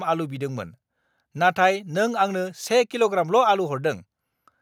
आलु बिदोंमोन, नाथाय नों आंनो से किल'ग्रामल' आलु हरदों।